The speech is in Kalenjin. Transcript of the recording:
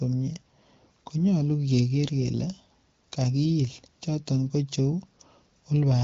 komie konyalu keker kele kagiil choton cheuu ulbarit